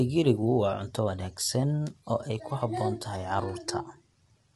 Digirigu waa cunto wanaagsan oo ay ku habboon tahay carruurta.